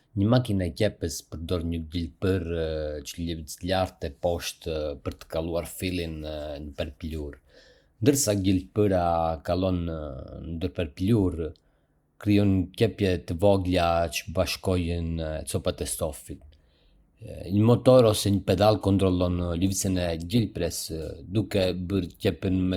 Një makinë qepëse përdor një gjilpërë që lëviz lart e poshtë për të kaluar fillin nëpër pëlhurë. Ndërsa gjilpëra kalon nëpër pëlhurë, krijon qepje të vogla që bashkojnë copat e stofit. Një motor ose një pedal kontrollon lëvizjen e gjilpërës, duke e bërë qepjen